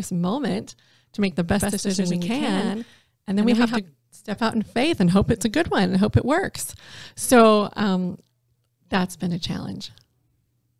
this moment to make the best decision we can. And then we have to step out in faith and hope it's a good one and hope it works. So um, that's been a challenge.